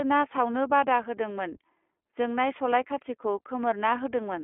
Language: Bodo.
सावनो बादा होदोंमोन, जोंनाय सलाइ खाथिखौ खोमोरना होदोंमोन